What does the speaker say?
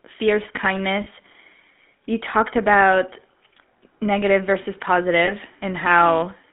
fierce kindness, you talked about negative versus positive and how